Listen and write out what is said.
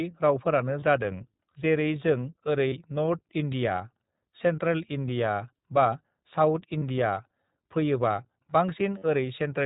रावफोरानो जादों जेरै जों ओरै North India (North India) Central India (Central India) बा साउथ इण्डिया (South India) फैयोबा बांसिन ओरै सेन्ट्रेलि